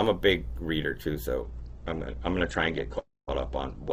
I'm a big reader too, so I'm gonna, I'm gonna try and get caught up on what's